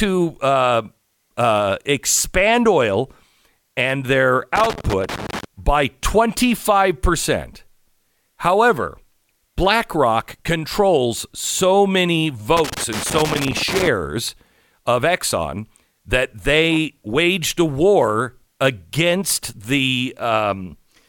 to uh, uh, expand oil and their output by 25%. However, BlackRock controls so many votes and so many shares of Exxon that they waged a war against the um,